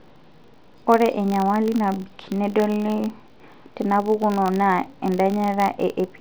Ore enyamali nabik nedoli tenapukuno naa endanyata e